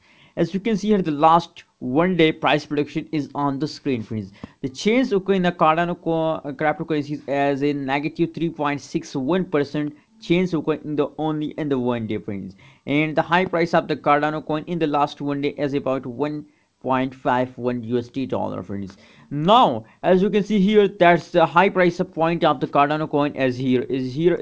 as you can see here the last one day price prediction is on the screen friends the change of in the cardano uh, cryptocurrencies as a negative 3.61 percent change occur in the only in the one day friends and the high price of the cardano coin in the last one day is about one 0.51 USD dollar friends now as you can see here that's the high price point of the Cardano coin as here is here is